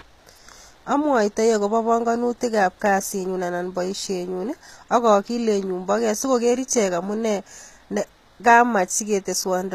amwaitoi akopo bongonutikab kasinyun anan boisienyun akokilenyun po ge sikoker ichek amunee kamach siketeshwon